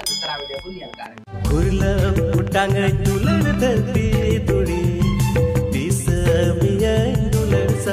सारा वीडियो को नियल कर गुरल उटांग दुलर धरती दुड़ी